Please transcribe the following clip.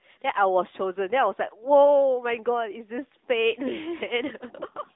then I was chosen then I was like !wow! my god is this fate